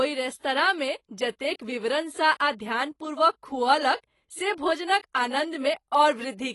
ओहि रेस्तरांमे जतेक विवरण सँ आ ध्यानपूर्वक खुऔलक से भोजन क आनन्द मे औऱ वृद्धि